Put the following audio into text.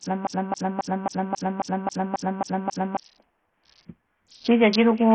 Chichachiru